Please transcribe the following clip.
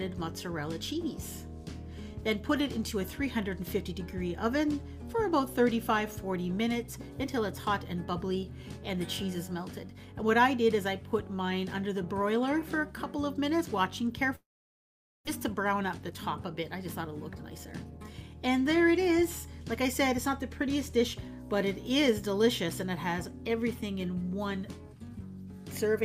mozzarella cheese. Then put it into a 350 degree oven for about 35 40 minutes until it's hot and bubbly and the cheese is melted. And what I did is I put mine under the broiler for a couple of minutes, watching carefully just to brown up the top a bit. I just thought it looked nicer. And there it is. Like I said, it's not the prettiest dish, but it is delicious and it has everything in one